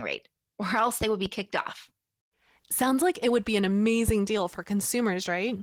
rate, or else they would be kicked off. Sounds like it would be an amazing deal for consumers, right?